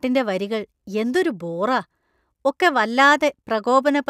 പാട്ടിന്‍റെ വരികള്‍ എന്തൊരു ബോറാ. ഒക്കെ വല്ലാതെ പ്രകോപനപരവും